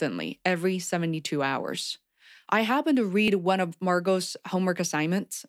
every 72 hours. I happened to read one of Margo's homework assignments,